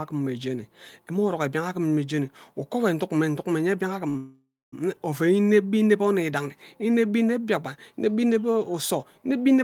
agim mme jeni emon orok ghe mbian agim mme jeni uko nwo nduk mme ndak mme ngima nye mbian gham mme oven ineb mbhe ineb onno mbhe idangi ineb mbhe ineb mbiakpan ineb mbhe ineb uzo ineb mbhe ineb